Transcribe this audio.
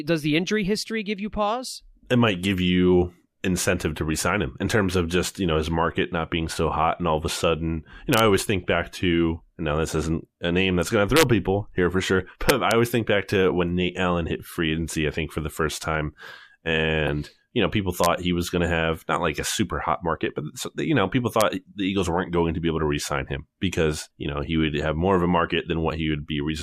does the injury history give you pause? It might give you incentive to resign him in terms of just you know his market not being so hot and all of a sudden you know I always think back to now this isn't a name that's going to thrill people here for sure but I always think back to when Nate Allen hit free agency I think for the first time and you know people thought he was going to have not like a super hot market but you know people thought the Eagles weren't going to be able to re-sign him because you know he would have more of a market than what he would be